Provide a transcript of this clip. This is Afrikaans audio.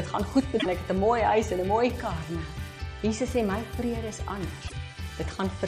dit gaan goed en ek het 'n mooi huis en 'n mooi kar. Nou, Jesus sê my vrede is anders. Dit gaan